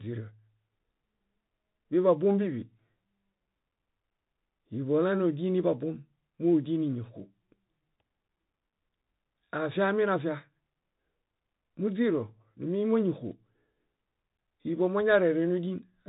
máźira. Bíḃabuõbiḃi, híiḃo ólanodiẽ niḃabuom módieniñixu. Afiaminafia. Múźiro númuimoñixu, híiḃo moñarere nódien